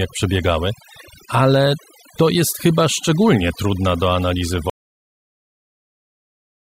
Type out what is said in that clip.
jak przebiegały, ale to jest chyba szczególnie trudna do analizy